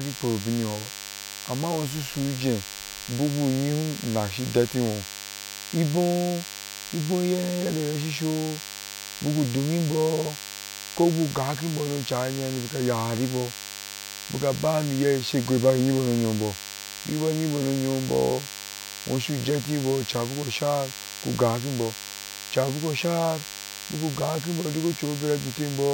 hakki pweyobinyoba, ama wosusu ujiie, buku hihom inak shio dettinwo ibwo ibowe ko gogakinbɔ nocai yei bika yaribo bikaba noyai she goiba yibo no yoibɔ bikaba yyibɔ no goaikobɔ cabuku shar buku gakibɔ dukko ciwosu, bera dutte bɔ,